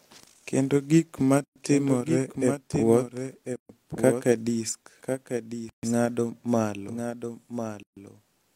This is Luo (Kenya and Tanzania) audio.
Kendo gik ma timore e puoth kaka disk, ng�ado malo,